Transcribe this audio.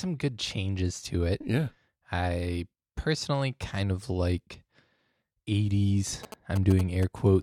some good changes to it. Yeah. I personally kind of like 80s, I'm doing air quotes,